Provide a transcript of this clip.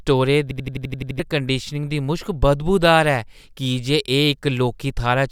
स्टोरै कंडीशनिंग दी मुश्क बदबूदार ऐ की जे एह् इक लौह्की थाह्‌रै